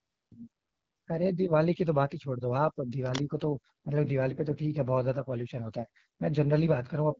अरे दिवाली की तो बात ही छोड़ दो आप दिवाली को तो मतलब दिवाली पे तो ठीक है बहुत ज्यादा पॉल्यूशन होता है मैं जनरली बात करूँ आप